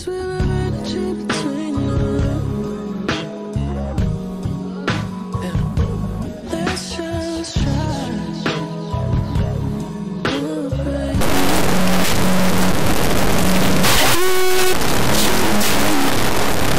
we're